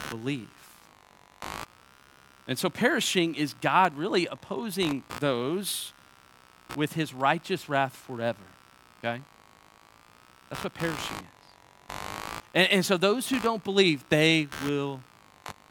believe. And so perishing is God really opposing those with his righteous wrath forever. Okay? That's what perishing is. And, and, so those who don't believe, they will